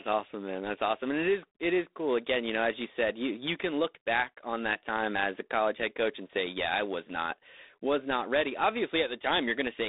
awesome, man. That's awesome, and it is it is cool. Again, you know, as you said, you you can look back on that time as a college head coach and say, yeah, I was not was not ready. Obviously, at the time, you're going to say